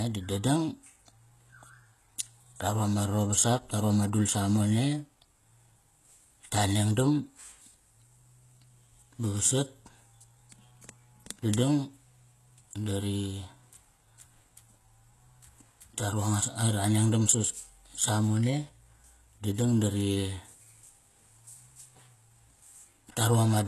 E da dadang ta ru ama rovas ap, ta ru ama dul ru ama samone, natk ta anengdam ba vasat dadang da ri, ta ru anga, ra anengdam sa, dadang da ri, ta ru ama